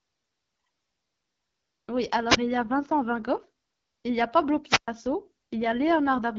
Oui, alors il y a Vincent Van Gogh, il y a Pablo Picasso, il y a Leonardo da